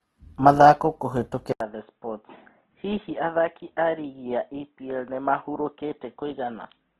( Mathako, kũhetũkĩra The Sports) Hihi athaki a Rigi ya Epale nĩ mahũrũkĩte kũigana ?